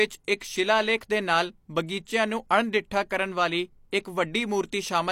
ਵਿੱਚ ਇੱਕ ਸ਼ਿਲਾਲੇਖ ਦੇ ਨਾਲ ਬਗੀਚਿਆਂ ਨੂੰ ਅਣਡਿੱਠਾ ਕਰਨ ਵਾਲੀ ਇੱਕ ਵੱਡੀ ਮੂਰਤੀ ਸ਼ਾਮਲ